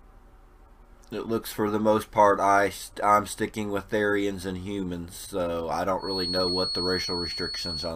It looks for the most part I I'm sticking with Therians and humans, so I don't really know what the racial restrictions on